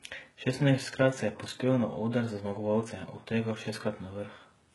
Šestnajstkrat se je povzpel na oder za zmagovalce, od tega šestkrat na vrh.